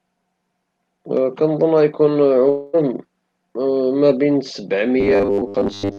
كنظن غيكون عموما ما بين سبعمية وخمسين حتى